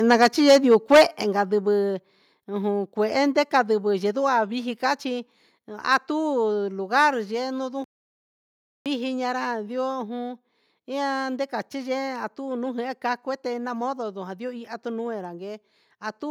na cachi yee ndiu cuehe ca ndivɨ ujun cuehe ndeca ndivɨ cachi a tu lugar llenu viji a ra ndioo jun aan nde cachi yee a cati yee atu un jee un caa cuete na modo ndu ja nui a nuun ra gueen a tu